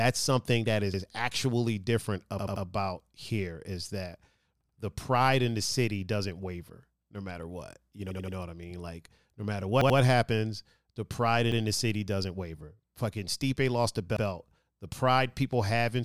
that's something that is actually different about here is that the pride in the city doesn't waver no matter what. You know what I mean? Like no matter what happens, the pride in the city doesn't waver. Fucking Stipe lost a belt. The pride people have in